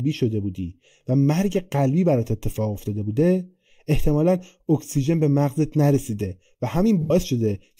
شده بودی و مرگ قلبی برات اتفاق افتاده بوده احتمالا اکسیژن به مغزت نرسیده و همین باعث شده